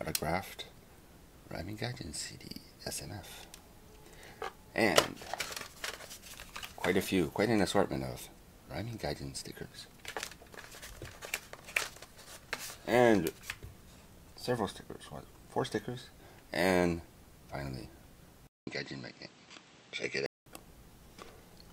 autographed Rhyming Gaijin CD, SMF. And quite a few, quite an assortment of Rhyming Gaijin stickers. And several stickers, what, four stickers, and finally, Rhyming Gaijin magnet. Check it out.